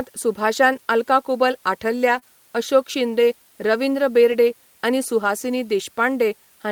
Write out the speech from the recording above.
सुभाषान आल्का कुबल आठल्या, अशोक शिंदे, रवींद्र बेरडे आनी सुहासिनी देशपांडे